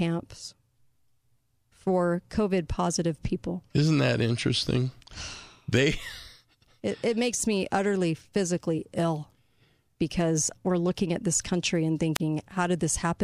camps for COVID positive people. Isn't that interesting? They. it, it makes me utterly physically ill because we're looking at this country and thinking, how did this happen